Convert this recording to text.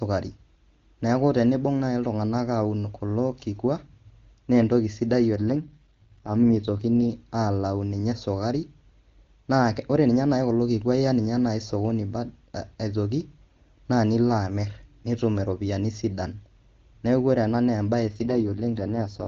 sukari neeku tenibung'a naai iltung'anak aun kulo kikua naa entoki sidai oleng' amu mitoki alau ninye sukari naa ore ninye naai kulo kikua iya ninye naai sokoni aitoki naa nilo amirr nitum iropiyiani sidan. Neeku ore ena naa embaye sidai oleng' tenees